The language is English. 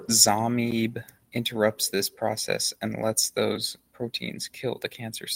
Bortezomib interrupts this process and lets those proteins kill the cancer